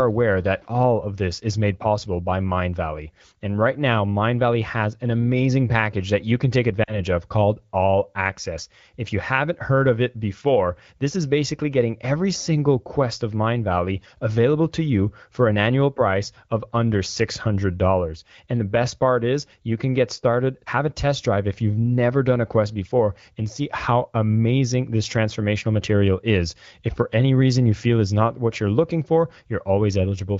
aware that all of this is made possible by Mindvalley. And right now, Mindvalley has an amazing package that you can take advantage of called All Access. If you haven't heard of it before, this is basically getting every single quest of Mindvalley available to you for an annual price of under $600. And the best part is, you can get started, have a test drive if you've never done a quest before, and see how amazing amazing this transformational material is. If for any reason you feel is not what you're looking for, you're always eligible